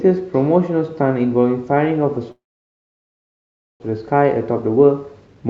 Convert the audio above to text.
latest promotional stunt involved firing off a the sky atop the world